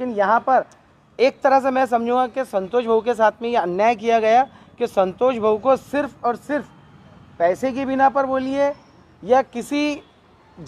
यहाँ पर एक तरह से मैं समझूंगा कि संतोष भाऊ के साथ में ये अन्याय किया गया कि संतोष भाऊ को सिर्फ और सिर्फ पैसे की बिना पर बोलिए या किसी